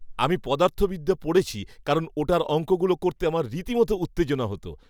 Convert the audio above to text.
আমি পদার্থবিদ্যা পড়েছি। কারণ ওটার অঙ্কগুলো করতে আমার রীতিমতো উত্তেজনা হত।